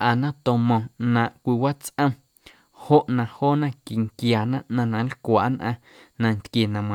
quilꞌana tomo̱ⁿ ꞌnaaⁿꞌ cwii watsꞌom joꞌ na joona quinquiana ꞌnaⁿ na nlcwaꞌ nnꞌaⁿ nantquie na